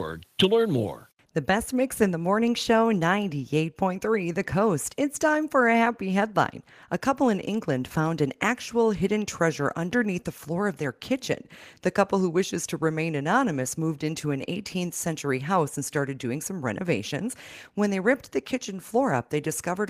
to learn more. The best mix in the morning show 98.3 The Coast. It's time for a happy headline. A couple in England found an actual hidden treasure underneath the floor of their kitchen. The couple who wishes to remain anonymous moved into an 18th century house and started doing some renovations. When they ripped the kitchen floor up, they discovered